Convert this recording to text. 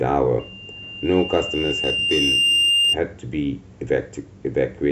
hour no customers have been had to be evacuated